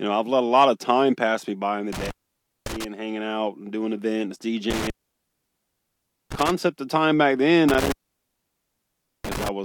You know, I've let a lot of time pass me by in the hanging out, doing events, DJing. concept of time back then, was